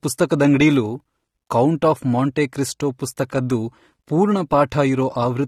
ಪುಸ್ತಕದಂಗ್ಡಿಲೂ "Count of Monte Cristo" ಪುಸ್ತಕದ್ದು ಪೂರ್ಣಪಾಠ ಇರೋ ಆವೃತ್ತಿ